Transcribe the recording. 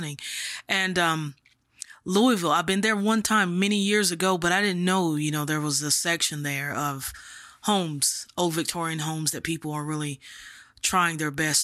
and um, Louisville. I've been there one time many years ago, but I didn't know, you know, there was a section there of homes, old Victorian homes that people are really trying their best